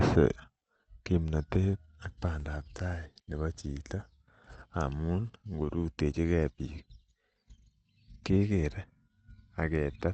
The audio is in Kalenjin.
kimnotet ak bandap taa nebo chito amun ngorutechigee biik kekere ak ketet